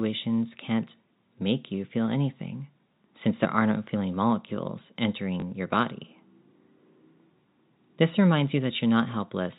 situations can't make you feel anything, since there are no feeling molecules entering your body. This reminds you that you're not helpless.